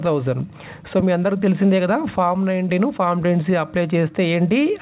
thousand so మీ అందరికీ తెలిసిందే కదా form nineteen form ten C apply చేస్తే ఏంటి